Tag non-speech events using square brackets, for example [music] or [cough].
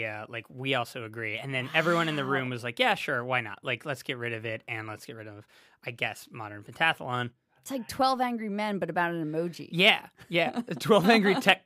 idea, like we also agree. And then everyone in the room was like, yeah, sure, why not? Like, let's get rid of it and let's get rid of, I guess, modern pentathlon. It's like 12 Angry Men, but about an emoji. Yeah, yeah. [laughs] 12 Angry Tech